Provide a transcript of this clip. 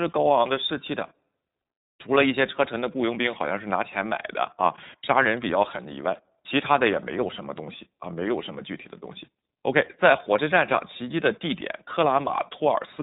高昂的士气的，除了一些车臣的雇佣兵好像是拿钱买的啊，杀人比较狠以外，其他的也没有什么东西啊，没有什么具体的东西。OK，在火车站上袭击的地点，克拉马托尔斯